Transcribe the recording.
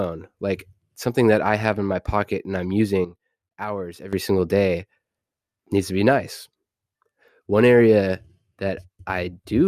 like something that i have in my pocket and i'm using hours every single day needs to be nice one area that I do